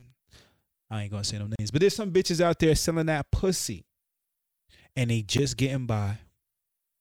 I ain't gonna say no names, but there's some bitches out there selling that pussy and they just getting by.